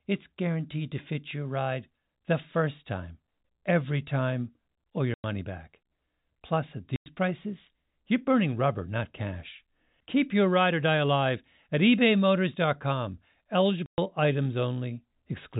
it's guaranteed to fit your ride the first time, every time, or your money back. Plus, at these prices, you're burning rubber, not cash. Keep your ride or die alive at ebaymotors.com. Eligible items only, exclusions